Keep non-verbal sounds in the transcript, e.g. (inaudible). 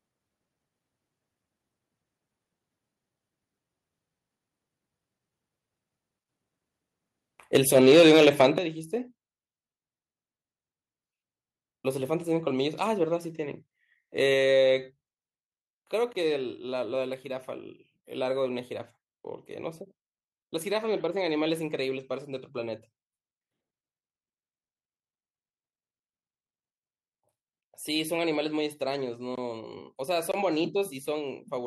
(laughs) El sonido de un elefante, dijiste. Los elefantes tienen colmillos. Ah, es verdad, sí tienen. Eh, creo que el- la- lo de la jirafa, el, el largo de una jirafa, porque no sé. Las jirafas me parecen animales increíbles, parecen de otro planeta. Sí, son animales muy extraños, ¿no? O sea, son bonitos y son